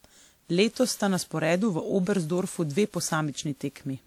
Letos sta na sporedu v Oberstdorfu dve posamični tekmi.